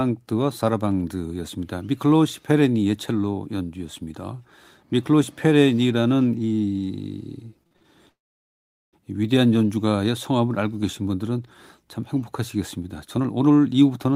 클랑트와 사라방드였습니다. 미클로시 페레니의 첼로 연주였습니다. 미클로시 페레니라는 이 위대한 연주가의 성함을 알고 계신 분들은 참 행복하시겠습니다. 저는 오늘 이후부터는